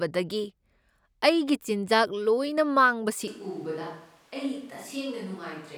ꯏꯪꯗꯕꯗꯒꯤ ꯑꯩꯒꯤ ꯆꯤꯟꯖꯥꯛ ꯂꯣꯏꯅ ꯃꯥꯡꯕꯁꯤ ꯎꯕꯗ ꯑꯩ ꯇꯁꯦꯡꯅ ꯅꯨꯡꯉꯥꯏꯇ꯭ꯔꯦ꯫